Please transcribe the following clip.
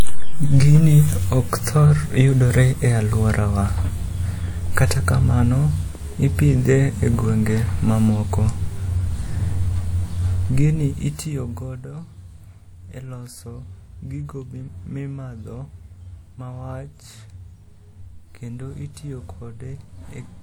Gini ok thor yudore e alworawa. Kata kamano ipidhe e gwenge mamoko. Gini itiyogodo e loso gigo mimadho mawach, kendo itiyo kode e